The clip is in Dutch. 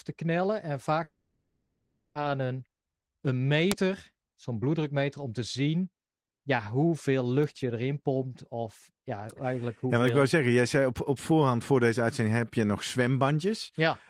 te knellen. En vaak aan een, een meter, zo'n bloeddrukmeter, om te zien ja, hoeveel lucht je erin pompt. Of ja, eigenlijk hoeveel... Ja, wat ik wil zeggen, jij zei op, op voorhand voor deze uitzending heb je nog zwembandjes. Ja.